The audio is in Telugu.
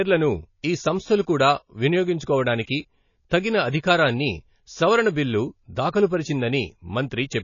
పేర్లను ఈ సంస్థలు కూడా వినియోగించుకోవడానికి తగిన అధికారాన్ని సవరణ బిల్లు దాఖలు పరిచిందని మంత్రి